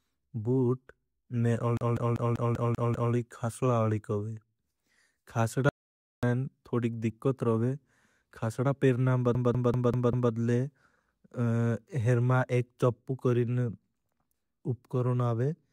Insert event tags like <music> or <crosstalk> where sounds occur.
बूट ने अलिग खासणा अलिग होगे। खासणा पेरनन थोड़िक दिक्कत रोगे। खासणा पेरनन बदले <hesitation> हरमा एक चप्पु करें उपकरों आवे।